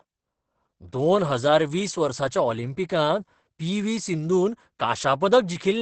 दोम हजार वीस वर्साच्या ऑलिंपिकांत पी. व्ही. सिंधून कांशा पदक जिखिल्लें.